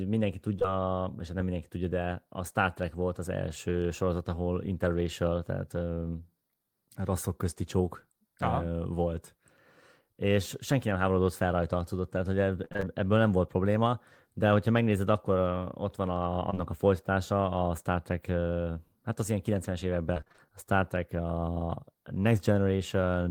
mindenki tudja, és hát nem mindenki tudja, de a Star Trek volt az első sorozat, ahol interracial, tehát ö, rasszok közti csók ö, volt. És senki nem háborodott fel rajta, tudod, tehát hogy ebből nem volt probléma, de hogyha megnézed, akkor ott van a, annak a folytatása, a Star Trek ö, hát az ilyen 90-es években a Star Trek, a Next Generation,